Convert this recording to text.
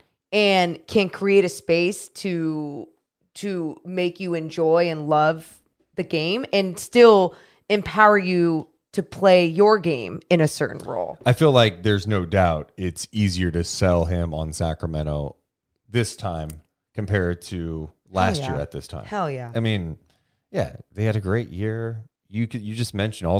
and can create a space to to make you enjoy and love the game and still empower you to play your game in a certain role. I feel like there's no doubt it's easier to sell him on Sacramento this time compared to last yeah. year at this time. Hell yeah. I mean, yeah, they had a great year. You could, you just mentioned all